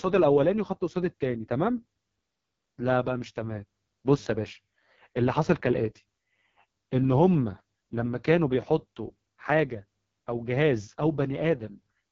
قصاد الاولاني وخط قصاد التاني تمام لا بقى مش تمام بص يا باشا اللي حصل كالاتي ان هم لما كانوا بيحطوا حاجه او جهاز او بني ادم